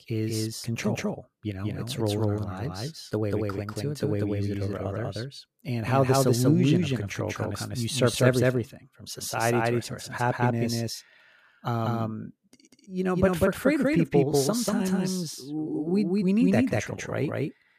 is control, you know, its role in our lives, the way we cling to it, the way we use it over others, and how this illusion of control kind of usurps everything from society to our sense of happiness. Um, you know, but for creative people, sometimes we we need that control, right?